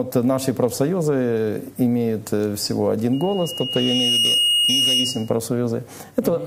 вот наши профсоюзы имеют всего один голос, то есть я имею в виду независимые профсоюзы. Это